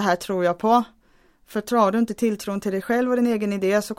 här tror jag på. För tar du inte tilltron till dig själv och din egen idé så